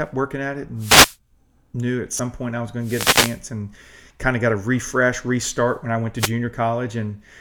kept working at it and knew at some point I was going to get a chance and kind of got a refresh, restart when I went to junior college, and